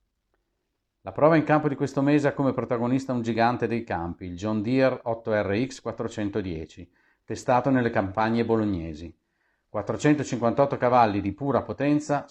La prova in campo di questo mese ha come protagonista un gigante dei campi, il John Deere 8RX 410, testato nelle campagne bolognesi. 458 cavalli di pura potenza